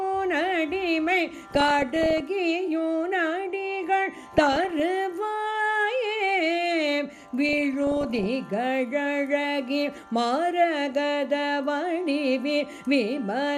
ஆடிமயுனடிமை கடுகியுனடிகள் தருவாயே மரகத மரகதவணிவி விமலி